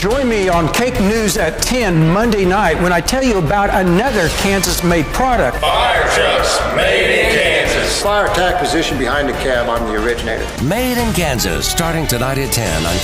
Join me on KAKE News at 10 Monday night when I tell you about another Kansas made product. Fire trucks made in Kansas. Fire attack position behind the cab. I'm the originator. Made in Kansas, starting tonight at 10 on